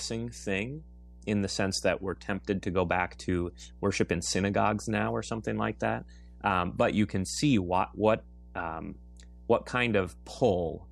pressing thing in the sense that we're tempted to go back to worship in synagogues now or something like that. Um, but you can see what what um, what kind of pull